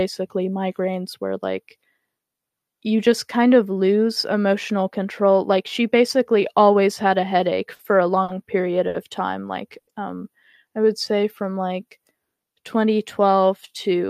basically migraines where, like, you just kind of lose emotional control. Like, she basically always had a headache for a long period of time. Like, um, I would say from like 2012 to